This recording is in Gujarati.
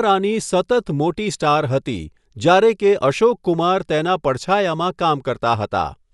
રાની સતત મોટી સ્ટાર હતી, જ્યારે કે અશોક કુમાર તેના પડછાયામાં કામ કરતા હતા.